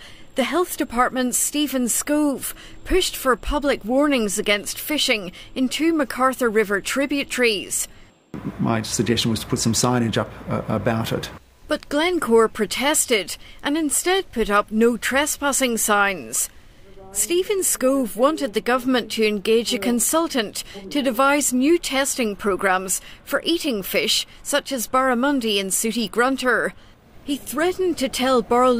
the Health Department's Stephen Scove pushed for public warnings against fishing in two McArthur River tributaries. My suggestion was to put some signage up uh, about it. But Glencore protested and instead put up no trespassing signs. Stephen Scove wanted the government to engage a consultant to devise new testing programmes for eating fish such as barramundi and sooty grunter. He threatened to tell Borroloola